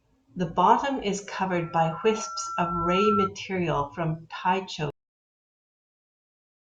The bottom is covered by wisps of ray material from Tycho